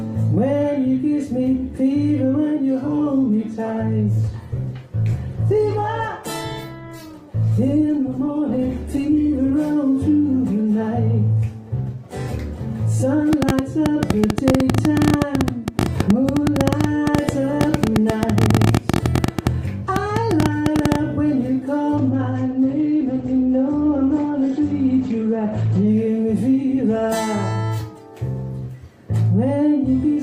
me when you hold me tight. Fever in the morning, fever all through the night. Sun lights up the daytime, moon lights up the night. And you